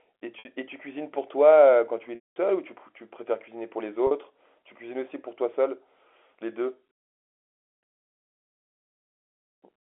Et tu, et tu cuisines pour toi euh, quand tu es seul ou tu, tu préfères cuisiner pour les autres? Tu cuisines aussi pour toi seul, les deux?